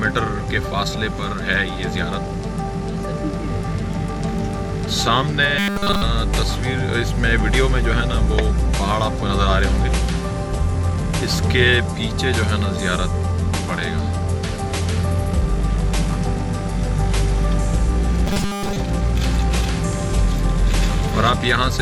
kilometre کے فاصلے پر ہے یہ زیارت سامنے تصویر اس میں ویڈیو میں جو ہے نا وہ پہاڑ آپ کو نظر آ رہے ہوں گے اس کے پیچھے جو ہے نا زیارت پڑے گا اور آپ یہاں سے